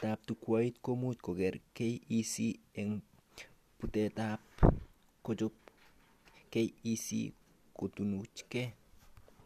chukwait komuch koker KEC eng bolatet ak kochob Kec kotunuchke